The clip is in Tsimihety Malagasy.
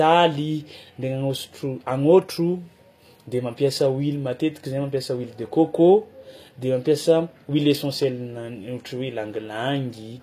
taly, le nagnôsotro hagnôtro de mampiasa huile matetiky zahay mampiasa huile de coco de mampiasa huile essentielle nan- ohatra hoe ylang-ylang,